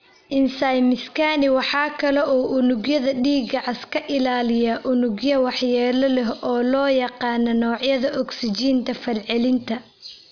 Insaymiskani waxa kale oo uu unugyada dhiigga cas ka ilaaliyaa unugyo waxyeello leh oo loo yaqaan noocyada ogsijiinta fal-celinta.